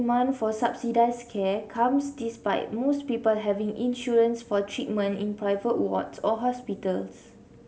demand for subsidised care comes despite most people having insurance for treatment in private wards or hospitals